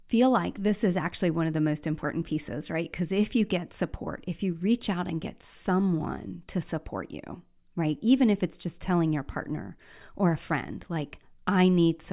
feel like this is actually one of the most important pieces, right? Because if you get support, if you reach out and get someone to support you, right? Even if it's just telling your partner or a friend, like, I need